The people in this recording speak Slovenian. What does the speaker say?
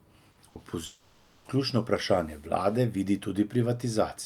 Opozicija ključno vprašanje vlade vidi tudi privatizacijo.